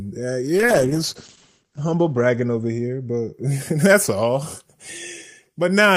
uh, yeah, just humble bragging over here. But that's all. But nah,